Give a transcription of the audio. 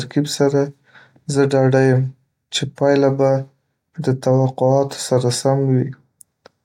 ترکیب سره زه ډاډه یم چې پایله به د توقعاتو سره سم وي